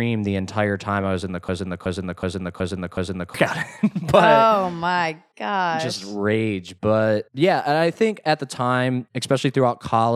the entire time I was in the workout. but oh my god, Just rage. But yeah, and I think at the time, especially throughout college,